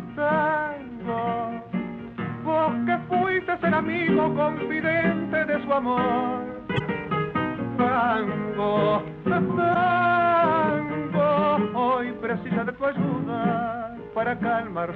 tango, porque que fuiste ser amigo confidente de su amor. Tango, tango de tu ayuda para calmar